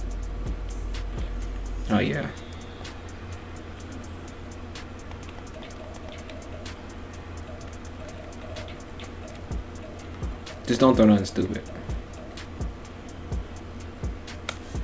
Just don't throw nothing stupid.